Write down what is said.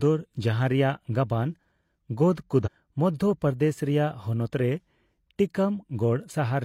ᱠᱩᱱᱫᱚᱨ, ᱡᱟᱦᱟᱸ ᱨᱮᱭᱟᱜ ᱜᱟᱵᱟᱱ ᱜᱚᱫᱷᱠᱩᱫᱷᱟᱨ, ᱢᱚᱫᱽᱫᱷᱚ ᱯᱨᱚᱫᱮᱥ ᱨᱮᱭᱟᱜ ᱦᱚᱱᱚᱛᱨᱮ ᱴᱤᱠᱟᱢᱜᱚᱲ ᱥᱟᱦᱟᱨ